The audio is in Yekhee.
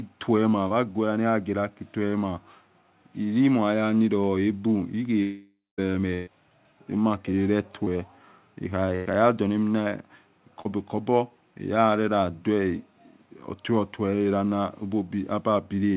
tuel ma wa guela nahage raki tuel ma elimuhayanilor ebu lukle menolemeh ema ki raretuel hekhaya donamina kobo kobo eyarela de otuel otuel valana ababilemie